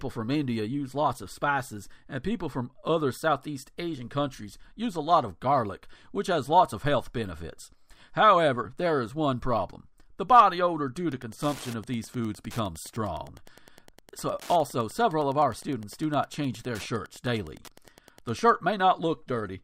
from India use lots of spices, and people from other Southeast Asian countries use a lot of garlic, which has lots of health benefits. However, there is one problem. The body odor due to consumption of these foods becomes strong. So also, several of our students do not change their shirts daily. The shirt may not look dirty,